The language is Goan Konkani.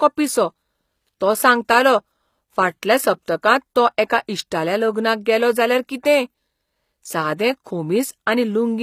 पिसो. तो सांगतालो, फाटल्या सप्तकांत हो एका इश्टाल्या लग्नाक गेलो, जाल्यार कितें? सादें खोमीस आनी लुंगी